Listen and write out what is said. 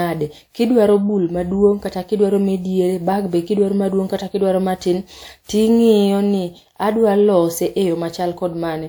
nade, kidwaro bul maduong kata kidwaro mae diere ,bag be kidwaro maduong kata kidwaro matin tingiyo ni adwa lose e yoo machal kod mane.